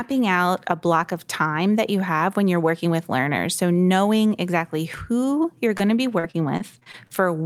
out a block of time that you have when you're working with learners. So, knowing exactly who you're going to be working with for